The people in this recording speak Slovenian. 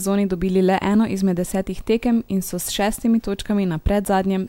sezoni dobili le eno izmed desetih tekem in so s šestimi točkami na predzadnjem,